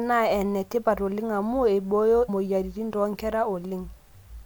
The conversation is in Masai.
naa enetipat oleng amu eibooyo imweyiaritin toonkera oleng.